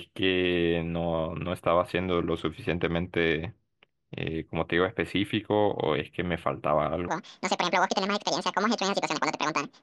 que no, no estaba siendo lo suficientemente eh, como te digo, específico o es que me faltaba algo. No sé, por ejemplo, vos que tenés más experiencia, ¿cómo has hecho en esas situaciones cuando te preguntan